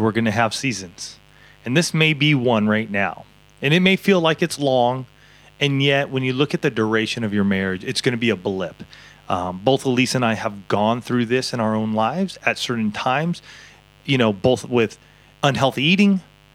we're going to have seasons. And this may be one right now. And it may feel like it's long and yet, when you look at the duration of your marriage, it's going to be a blip. Um, both Elise and I have gone through this in our own lives at certain times, you know, both with unhealthy eating,